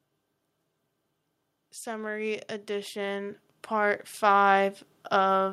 Summary Edition, Part Five of